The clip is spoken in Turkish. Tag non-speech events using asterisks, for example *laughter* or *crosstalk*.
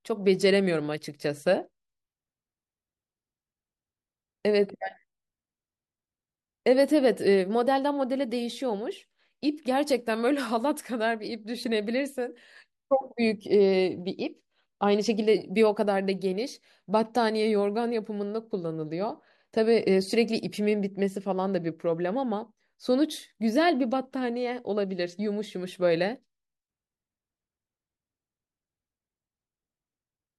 çok beceremiyorum açıkçası. Evet, evet, evet. E, modelden modele değişiyormuş. İp gerçekten böyle *laughs* halat kadar bir ip düşünebilirsin. Çok büyük e, bir ip. Aynı şekilde bir o kadar da geniş. Battaniye, yorgan yapımında kullanılıyor. Tabii e, sürekli ipimin bitmesi falan da bir problem ama sonuç güzel bir battaniye olabilir. Yumuş yumuş böyle.